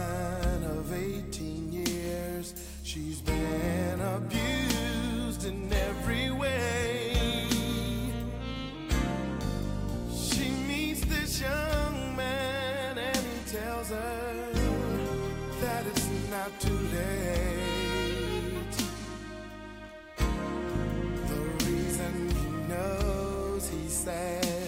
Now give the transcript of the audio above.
woman of 18 years, she's been abused in every way. She meets this young man, and he tells her that it's not too late.